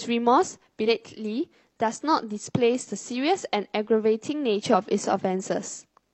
remorse belatedly does not displace the serious and aggravating nature of his offences